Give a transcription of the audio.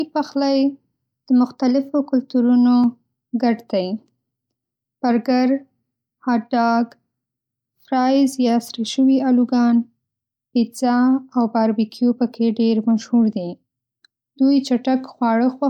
پخلی د مختلفو کلتورونو ګډ دی. برګر، هات‌ډاګ، فرایس یا سره شوي الوګان، پیزا او باربیکیو پکې ډېر مشهور دي. دوی چټک خواړه